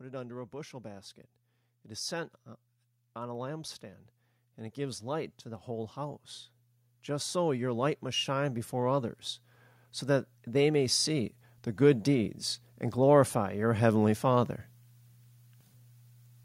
it under a bushel basket. It is set uh, on a lampstand, and it gives light to the whole house. Just so your light must shine before others, so that they may see the good deeds and glorify your heavenly Father.